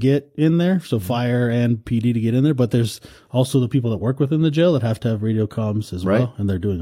get in there, so mm-hmm. fire and PD to get in there. But there's also the people that work within the jail that have to have radio comms as right. well, and they're doing